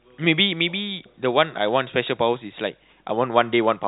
maybe maybe the one I want special powers is like I want one day one